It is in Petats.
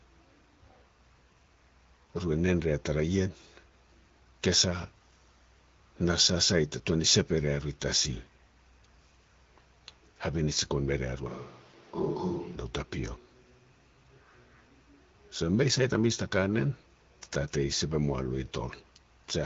eru e nen ria tara ien, kesa, na sa sai te tuan ni sep e ria ru tasi, habinij goan me ria ru a koukou nou tapiok. So mei sai ta mes ta kanen te tatei sep e mualu i tol, jia